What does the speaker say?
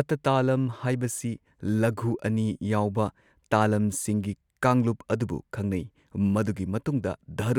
ꯑꯇꯥ ꯇꯥꯂꯝ ꯍꯥꯢꯕꯁꯤ ꯂꯘꯨ ꯑꯅꯤ ꯌꯥꯎꯕ ꯇꯥꯂꯝꯁꯤꯡꯒꯤ ꯀꯥꯡꯂꯨꯞ ꯑꯗꯨꯕꯨ ꯈꯪꯅꯩ, ꯃꯗꯨꯒꯤ ꯃꯇꯨꯡꯗ ꯙꯔꯨꯠ